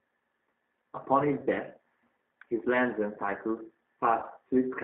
Upon his death, his lands and titles passed to his